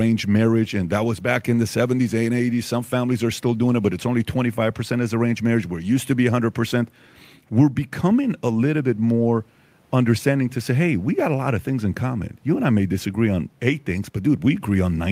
arranged marriage. And that was back in the 70s and 80s. Some families are still doing it, but it's only 25% as arranged marriage, where it used to be 100%. We're becoming a little bit more understanding to say, hey, we got a lot of things in common. You and I may disagree on eight things, but dude, we agree on